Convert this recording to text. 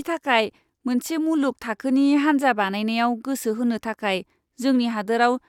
थाखाय मोनसे मुलुग थाखोनि हान्जा बानायनायाव गोसो होनो थाखाय जोंनि हादोराव